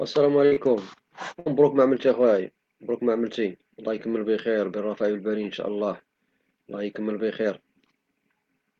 والسلام عليكم، أ مبروك معملت أخاي والله يكمل بخير وبالرفاه والبنين إن شاء الله، والله يكمل بالخير